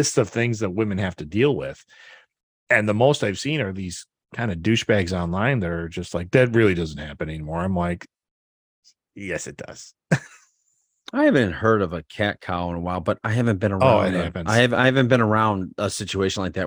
of things that women have to deal with. And the most I've seen are these kind of douchebags online that are just like, that really doesn't happen anymore. I'm like, yes, it does. I haven't heard of a cat cow in a while, but I haven't been oh, around. Oh, it a, happens. I have I haven't been around a situation like that